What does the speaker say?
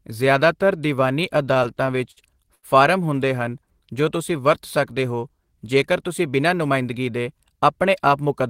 ਜ਼ਿਆਦਾਤਰ ਦੀਵਾਨੀ ਅਦਾਲਤਾਂ ਵਿੱਚ ਫਾਰਮ ਹੁੰਦੇ ਹਨ ਜੋ ਤੁਸੀਂ ਵਰਤ ਸਕਦੇ ਹੋ, ਜੇਕਰ ਤੁਸੀਂ ਬਿਨਾਂ ਨੁਮਾਇੰਦਗੀ ਦੇ ਆਪਣੇ ਆਪ ਮੁਕੱਦਮਾ